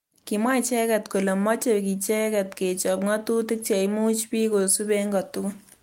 Kimwa icheket kole moche icheket kechop ngatutik cheimuch bik kosub eng kotukul